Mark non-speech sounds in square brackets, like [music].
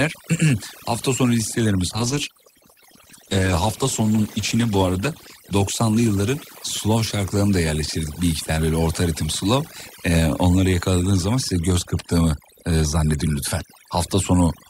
[clears throat] hafta sonu listelerimiz hazır. E, hafta sonunun içine bu arada 90'lı yılların slow şarkılarını da yerleştirdik. Bir iki tane böyle orta ritim slow. E, onları yakaladığınız zaman size göz kırptığımı e, zannedin lütfen. Hafta sonu